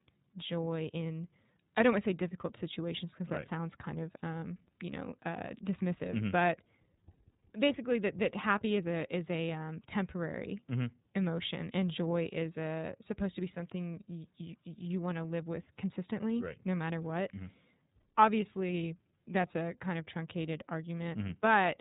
joy in I don't want to say difficult situations because that right. sounds kind of um, you know, uh, dismissive, mm-hmm. but basically that that happy is a is a um, temporary mm-hmm. emotion and joy is a uh, supposed to be something y- y- you want to live with consistently right. no matter what. Mm-hmm. Obviously, that's a kind of truncated argument, mm-hmm. but